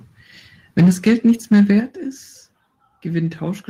Wenn das Geld nichts mehr Wert ist, gewinnen Tauschgeschäfte